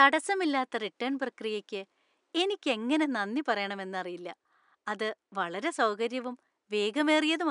തടസ്സമില്ലാത്ത റിട്ടേണ്‍ പ്രക്രിയയ്ക്ക് എനിക്കെങ്ങനെ നന്ദി പറയണമെന്നറിയില്ല; അത് വളരെ സൗകര്യവും വേഗമേറിയതുമായിരുന്നു.